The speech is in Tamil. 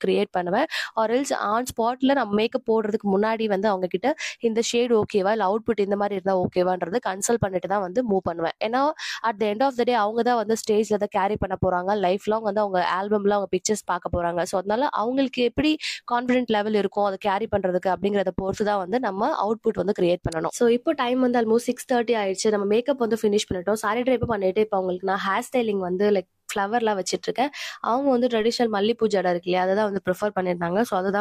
கிரியேட் பண்ணுவேன் ஆர் எல்ஸ் ஆன் ஸ்பாட்டில் நம்ம மேக்கப் போடுறதுக்கு முன்னாடி வந்து அவங்க கிட்ட இந்த ஷேட் ஓகேவா இல்லை அவுட்புட் இந்த மாதிரி இருந்தால் ஓகேவான்றது கன்சல்ட் பண்ணிட்டு தான் வந்து மூவ் பண்ணுவேன் ஏன்னா at the end of the day அவங்க தான் வந்து ஸ்டேஜில் தான் கேரி பண்ண போகிறாங்க லைஃப் லாங் வந்து அவங்க ஆல்பம்லாம் அவங்க பிக்சர்ஸ் பார்க்க போகிறாங்க ஸோ அதனால அவங்களுக்கு எப்படி கான்ஃபிடென்ட் லெவல் இருக்கும் அதை கேரி பண்ணுறதுக்கு அப்படிங்கிறத பொறுத்து தான் வந்து நம்ம அவுட்புட் வந்து கிரியேட் பண்ணணும் ஸோ இப்போ டைம் வந்து ஆல்மோஸ்ட் சிக்ஸ் தேர்ட்டி ஆயிடுச்சு நம்ம மேக்கப் வந்து ஃபினிஷ் பண்ணிட்டோம் சாரி ட்ரைப் பண்ணிட்டு இப்போ அவங்களுக்கு நான் ஹேர் ஸ்டைலிங் வந்து லைக் ஃப்ளவர்லாம் வச்சுட்ருக்கேன் அவங்க வந்து ட்ரெடிஷ்னல் மல்லிப்பூ ஜடை இருக்கு இல்லையா அதை தான் வந்து ப்ரிஃபர் பண்ணியிருந்தாங்க ஸோ அதை தான்